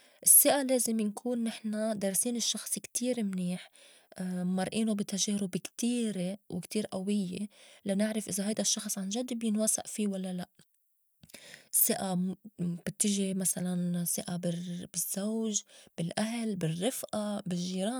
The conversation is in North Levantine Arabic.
السّئة لازم نكون نحن دارسين الشّخص كتير منيح، امّرئينو بي تجارُب كتيرة وكتير أويّة لا نعرف إذا هيدا الشّخص عنجد بينوسئ في ولّا لأ. السّئة بتيجي مسلاً سئة بالر بالزّوج، بالأهل، بالرّفئة، بالجّيران،